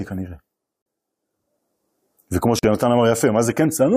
כנראה. וכמו שיונתן אמר יפה, מה זה כן צנוע?